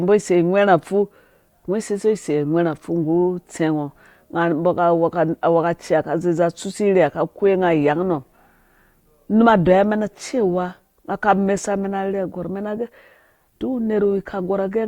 mbɔ aei ingwhɛrha fu ngɔ seiso sei ngwhɛrha fu nggu utsɛngɔ a ngwhɛnkaci ka zi za tsusi irhek ha ba ngɔ yang nɔ num a deyiwa mɛn cewanga ka mesa mɛn arherhe a gɔrh mɛn agɛ duk nerh wi ka gɔrha agɛ